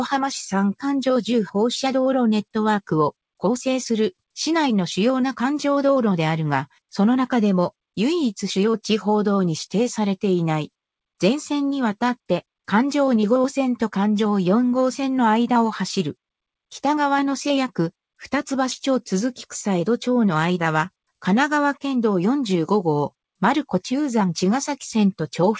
浜市産環状10放射道路ネットワークを構成する市内の主要な環状道路であるが、その中でも唯一主要地方道に指定されていない。全線にわたって環状2号線と環状4号線の間を走る。北側の西約、二橋町続き草江戸町の間は、神奈川県道45号、丸子中山茅ヶ崎線と重